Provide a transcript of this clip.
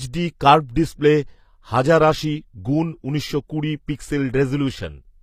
D curved display, হাজার আশি গুণ উনিশশো কুড়ি পিক্সেল রেজলিউশন